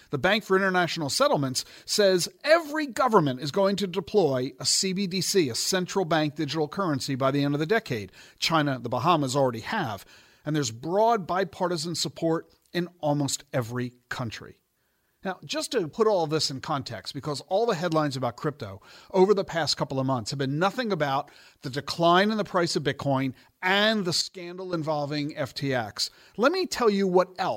the Bank for International Settlements says every government is going to deploy a CBDC, a central bank digital currency, by the end of the decade. China, the Bahamas already have. And there's broad bipartisan support in almost every country. Now, just to put all this in context, because all the headlines about crypto over the past couple of months have been nothing about the decline in the price of Bitcoin and the scandal involving FTX, let me tell you what